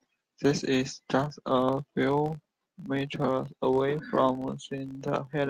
This is just a few metres away from Saint Helen's.